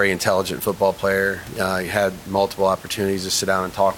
very intelligent football player. Uh, he had multiple opportunities to sit down and talk